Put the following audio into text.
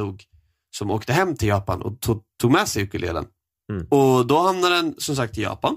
dog som åkte hem till Japan och tog, tog med sig ukulelen. Mm. Och då hamnade den som sagt i Japan.